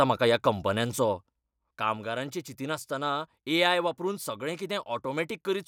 म्हाका ह्या कंपन्यांचो. कामगारांचें चिंतिनासतना ए.आय. वापरून सगळें कितें ऑटोमॅटिक करीत